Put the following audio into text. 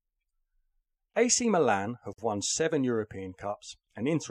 AC Milan have won seven European Cups and Inter